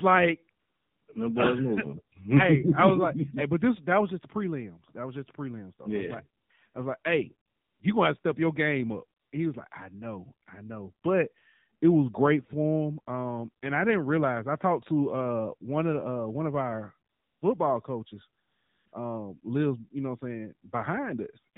like, no boys moving. hey, I was like, hey, but this that was just the prelims. That was just the prelims, though. Yeah. I was like, I was like, hey, you gonna have to step your game up. He was like, I know, I know, but it was great for him. Um, and I didn't realize I talked to uh one of the, uh one of our football coaches, um, lives, you know what I'm saying, behind us,